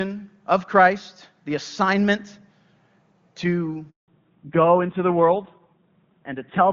of Christ, the assignment to go into the world and to tell